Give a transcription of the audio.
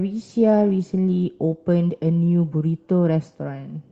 Theresia recently opened a new Burrito restaurant